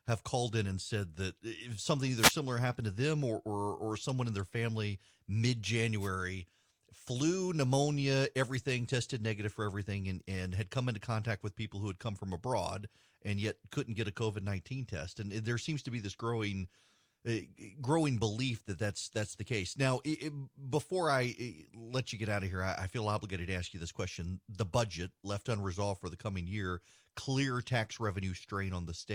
have called in and said that if something either similar happened to them or or, or someone in their family mid January flu, pneumonia, everything, tested negative for everything, and, and had come into contact with people who had come from abroad and yet couldn't get a COVID 19 test. And there seems to be this growing uh, growing belief that that's that's the case. Now, it, before I let you get out of here, I, I, feel obligated to ask you this question: the budget left unresolved for the coming year, clear tax revenue strain on the